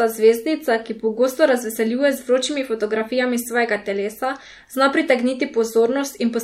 zvezdnica, ki pogosto razveseljuje z vročimi fotografijami svojega telesa, zna pritegniti pozornost in